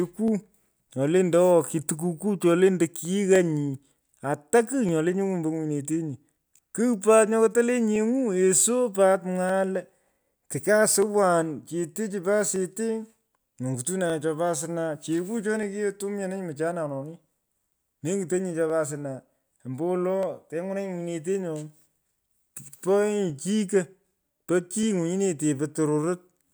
cheku. nyolentoi owo kitukukuu cholentoi kiyighanyi. ata kigh nyole nyengu ombo nywinyinetenyi. Kigh pat nyo kete lentenyi nyeny’u eso pat mwagha lo. kokyasuwan chete chu po asete. munyutunanye chopo asna. Cheku choni kiketumiananyi mchananoni. menyutonyinye chopo asna. Ombowolo tenywunanyi ngwinyinetenyi no poghenyi chi ko. po chi nywinyinete. po tororot